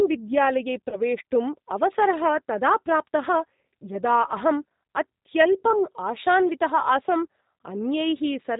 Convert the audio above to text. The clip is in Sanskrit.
विद्यालये प्रवेष्टुम् अवसरः तदा प्राप्तः यदा अहम् अत्यल्पम् आशान्वितः आसम्, अन्यैः